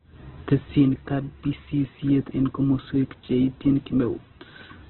Tesyin kabisisiet en komoswek cheetyin kemeut